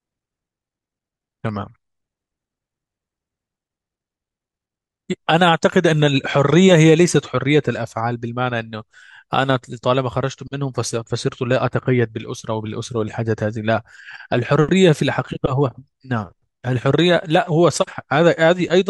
تمام أنا أعتقد أن الحرية هي ليست حرية الأفعال بالمعنى أنه أنا طالما خرجت منهم فس- فصرت لا أتقيد بالأسرة وبالأسرة والحاجات هذه لا الحرية في الحقيقة هو نعم الحرية لا هو صح هذا هذه أيضا